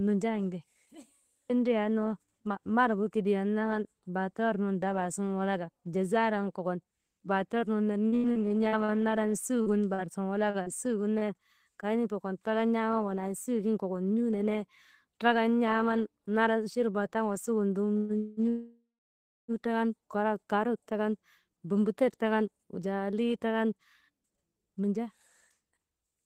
nunjan ke nargu kidiyan naŋan batuwar nun dabaa sun walaka, jazaaran kokon batuwar nun ner n̰uu nuŋu n̰aaman naran walaka, suugin baar sun walaka, suugin ner kaynu kokon trakan n̰aaman walan suugin kokon n̰uu nenee trakan n̰aaman, churbaa tan wasigin ndoŋun n̰uu trakan «hesitatin» karot trakan, bumbuter trakan, wujaa lii trakan nunjan,